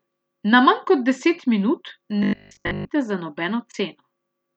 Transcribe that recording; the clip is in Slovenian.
Na manj kot deset minut ne pristanite za nobeno ceno.